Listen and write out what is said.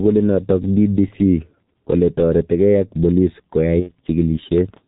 sukulinoto BBC kole taretigei ak bolis koyai chigilisyet